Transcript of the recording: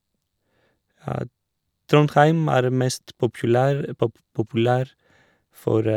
Trondheim er mest populær pop populær for